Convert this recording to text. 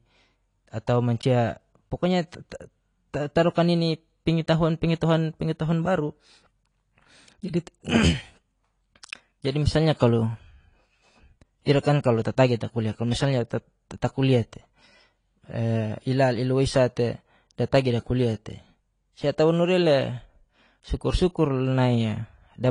atau mancia pokoknya tarokani'i pengetahuan-pengatahuan baru. jadi misalnya kalu ira kan kalo tatagi takulia kalo misalnya takulia tei ilal iloisa tei datagi dakulia tei siataunuriale sukur sukur nai